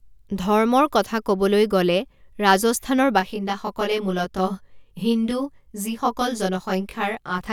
ধৰ্মৰ কথা ক'বলৈ গ'লে ৰাজস্থানৰ বাসিন্দাসকল মূলতঃ হিন্দু, যিসকল জনসংখ্যাৰ